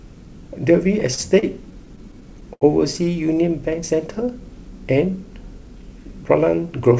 Dalvey Estate Overseas Union Bank Centre and Raglan